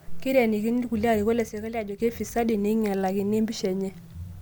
Keitenikini lkulie arikok le serkali ajo kifisadi, neing'elakini empisha enye